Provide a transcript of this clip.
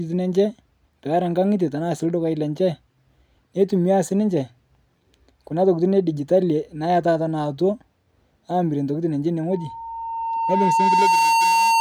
enche, peera nkang'ite tanaa sii ldukai lenche neitumiyia sii ninche, kuna tokitin edijitali naa etaata naaoto, aamire ntokitin enche inne ng'oji, nepek sii nkule nkurrupii naa